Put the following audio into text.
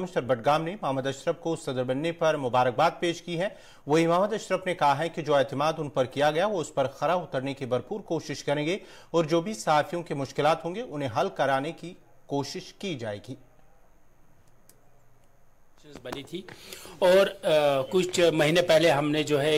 commissioner Budgam ने मोहम्मद अशरफ को सदर बनने पर मुबारकबाद पेश की है वहीं मोहम्मद अशरफ ने कहा है कि जो अहतमाद उन पर किया गया वो उस पर खरा उतरने की भरपूर कोशिश करेंगे और जो भी सहाफियों के मुश्किल होंगे उन्हें हल कराने की कोशिश की जाएगी बनी थी और आ, कुछ महीने पहले हमने जो है